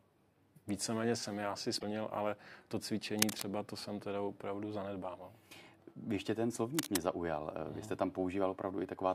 víceméně jsem já si splnil, ale to cvičení třeba to jsem teda opravdu zanedbával. Ještě ten slovník mě zaujal. Eh, vy mhm. jste tam používal opravdu i taková